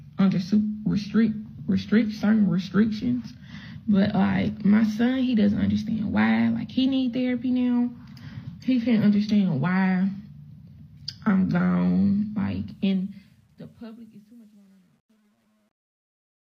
under super restrict restrict certain restrictions. But like my son, he doesn't understand why. Like he need therapy now. He can't understand why I'm gone. Like in the public, it's too much going on in the public right now. We can't. I can't even take